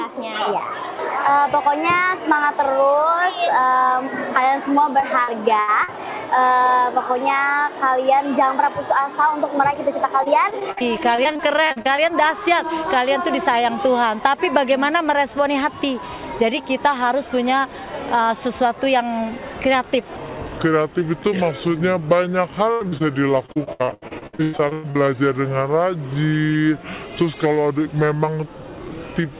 kerasnya. Ya. Uh, pokoknya semangat terus. Um, kalian semua berharga. Uh, pokoknya kalian jangan pernah putus asa untuk meraih cita-cita kalian. Kalian keren, kalian dahsyat, kalian tuh disayang Tuhan. Tapi bagaimana meresponi hati? Jadi kita harus punya uh, sesuatu yang kreatif. Kreatif itu maksudnya banyak hal yang bisa dilakukan. Misalnya belajar dengan rajin, terus kalau memang tipe dia